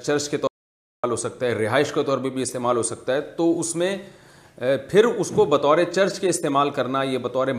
church کے طور ہو سکتا ہے رہائش کے طور پہ بھی استعمال ہو سکتا ہے تو اس میں پھر اس کو بطور چرچ کے استعمال کرنا یہ بطور